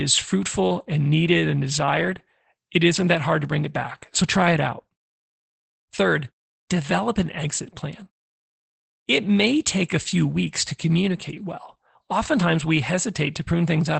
is fruitful and needed and desired, it isn't that hard to bring it back. So try it out. Third, develop an exit plan. It may take a few weeks to communicate well. Oftentimes, we hesitate to prune things out